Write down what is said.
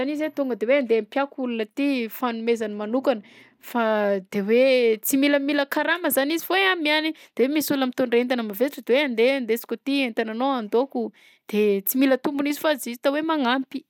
zany izy hoe tonga de hoe andeha hampiako olona ty, fanomezana manokana; fa de hoe tsy milamila karama zany izy fa hoe amiàny de hoe misy olona mitondra entana mavesatra de hoe andeha ndesiko aty entananao andôko de tsy mila tombony izy fa justa hoe magnampy.